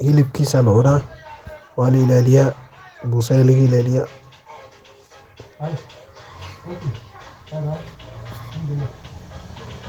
hilibkisa lacuna wa la ilaliya busay laga ilaliya.